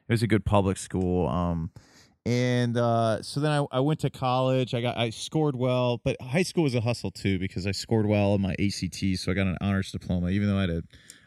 It was a good public school. Um, and uh, so then I, I, went to college. I got I scored well, but high school was a hustle too because I scored well on my ACT, so I got an honors diploma. Even though I had a